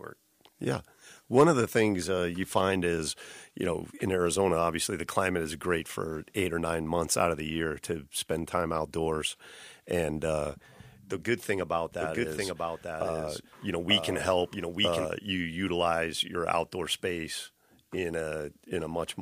work. Yeah. One of the things uh, you find is, you know, in Arizona, obviously the climate is great for eight or nine months out of the year to spend time outdoors. And uh, the good thing about that is, uh, you know, we can help uh, you utilize your outdoor space in a in a much